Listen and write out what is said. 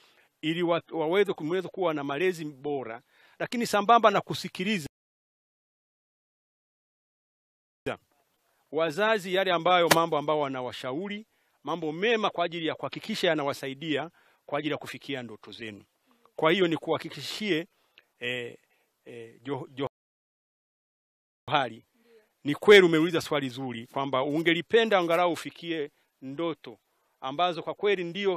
ili waweze kumweza kuwa na malezi bora, lakini sambamba na kusikiliza wazazi yale ambayo mambo ambayo wanawashauri mambo mema kwa ajili ya kuhakikisha yanawasaidia kwa ajili ya kufikia ndoto zenu. Kwa hiyo nikuhakikishie eh, eh, Johari, ni kweli umeuliza swali zuri kwamba ungelipenda angalau ufikie ndoto ambazo kwa kweli ndio